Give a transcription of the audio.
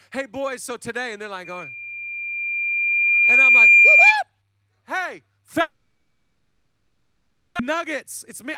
"Hey, boys, so today," and they're like, oh. and I'm like, "Whoop whoop! Hey, Nuggets, it's me.